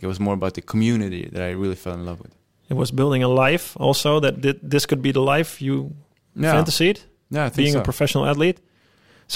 it was more about the community that I really fell in love with. It was building a life, also that this could be the life you yeah. fantasied. Yeah, being so. a professional athlete.